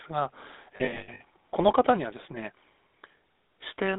すが、うんえー、この方にはですね指定